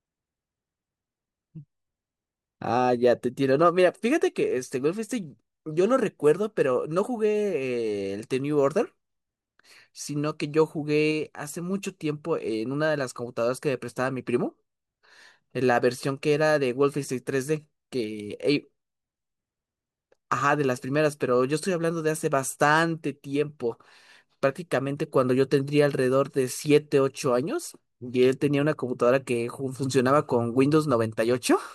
Ah, ya te entiendo. No, mira, fíjate que este Golf este yo lo recuerdo, pero no jugué eh, el The New Order, sino que yo jugué hace mucho tiempo en una de las computadoras que me prestaba mi primo, en la versión que era de Wolfenstein 3D, que, ey, ajá, de las primeras, pero yo estoy hablando de hace bastante tiempo, prácticamente cuando yo tendría alrededor de 7, 8 años, y él tenía una computadora que ju- funcionaba con Windows noventa y ocho.